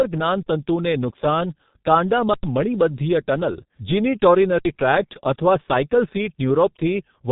જ્ઞાનતંતુને નુકસાન, કાંડામાં મણિબંધીય ટનલ, જીનીટોરીનરી ટ્રેક્ટ અથવા સાયકલ સીટ ન્યુરોપથી